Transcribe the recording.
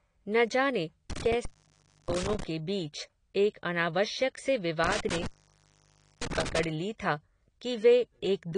न जाने, के बीच, एक अनावश्यक से विवाद ली था, कि वे एक